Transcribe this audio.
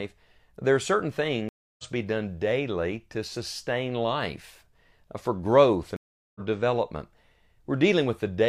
there are certain things must be done daily to sustain life, uh, for growth and development. We're dealing with the